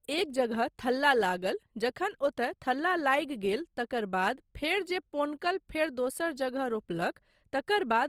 एक जगह थल्ला लागल जखन ओतय थल्ला लागि गेल तकर बाद फेर जे पोनकल फेर दोसर जगह रोपलक तकर बाद